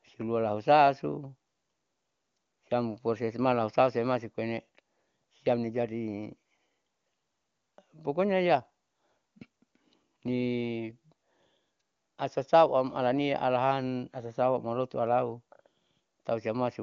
siuhulalausasu siam proses mala hausasia maikoine'e siamni jadi pokonya iya ini asasauam alania alahan asasau alaloto alau tausiama